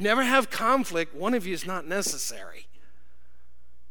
never have conflict, one of you is not necessary.